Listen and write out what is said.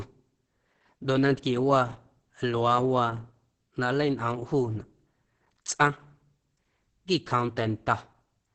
ndoꞌ nanquiewaa luaawaa na nleiñꞌoomꞌ juunaꞌ tsꞌaⁿ nnquicjoom ta̱nda,